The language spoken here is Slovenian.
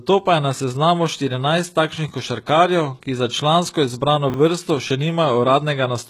Zato pa je na seznamu štirinajst takšnih košarkarjev, ki za člansko izbrano vrsto še nimajo uradnega